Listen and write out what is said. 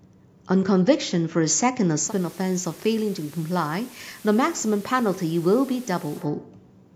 on conviction for a second or subsequent offence of failing to comply the maximum penalty will be doubled